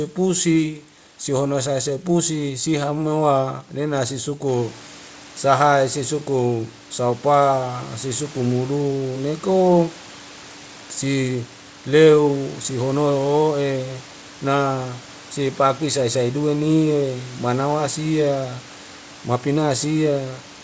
sepusi sihono sae se'pusi siham mua nena sisuku sahai si suku saupa sisuku mulu neko si leo sihono ho'e na sipaki sai sai duwe ni e manawa sia mapina sia